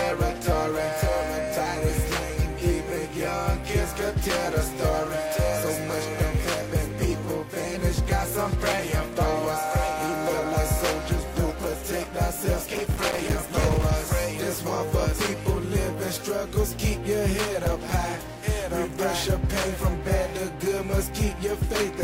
territory tell the story So much done happened, people vanish Got some praying for us We look like soldiers do Protect ourselves, keep praying for us This one for people living struggles Keep your head up high Reverse your pain from bad to good Must keep your faith